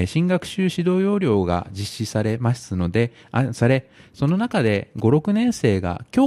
ー、新学習指導要領が実施されますのであされその中で56年生が教